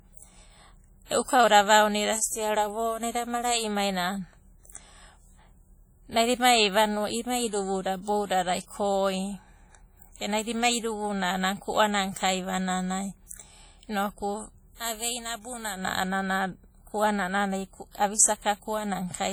E'u kauda avaonida asia ro'ava o naida mara'imai nai a'ana, naida emai vanua, emai iduvu da boudadai koi, naida ema iduvu na a'ana ku'anana kaivananai, inoku a'a veina abunana a'ana ku'anana, ai avisaka ku'ananai.